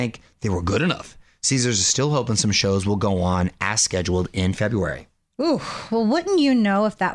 think they were good enough. Caesars is still hoping some shows will go on as scheduled in February. Ooh, well, wouldn't you know if that